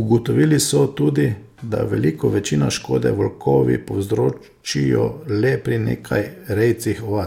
Ugotovili so tudi, da veliko večino škode volkovi povzročijo le pri nekaj rejcih